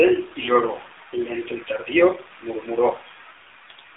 y luego , lento y tardío , murmuró: